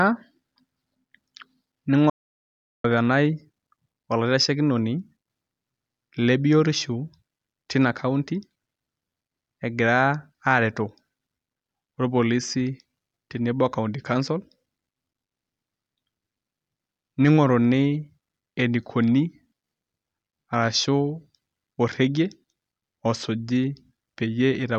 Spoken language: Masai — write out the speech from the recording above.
ningoru orgavanai olaitashekinoni lebiotisho tina county egira areto orpolisi tenebo o county council ningoruni enikuni arashu orege osuji peyie